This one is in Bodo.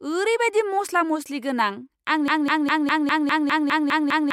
ओरैबादि मस्ला मस्लिगोनां आंनि